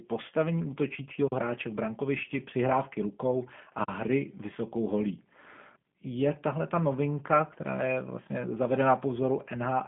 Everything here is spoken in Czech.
postavení útočícího hráče v brankovišti, přihrávky rukou a hry vysokou holí je tahle ta novinka, která je vlastně zavedená po vzoru NHL